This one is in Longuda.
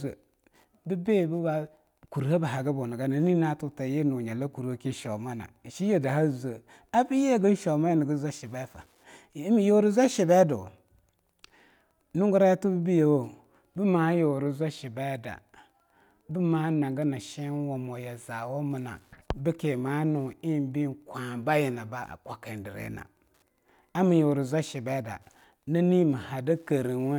zwoh bii bea kurihe bii hag buniganida nii a thuta yii nu nyata kuriwo kii shoma, sheyeh daha zwea abii yii hagin shomayina gi zwa shibaida, yii mi yuri zwa shebaidu lungure thuhbu biyewo bii ma yuri zwa shibeada bii ma nagin shenwamo yazawamuna beaki ma nun eing bean kwahba yina baa kwakindirina a mii yuri zwa shebeada nani mii hada kehreuwoeh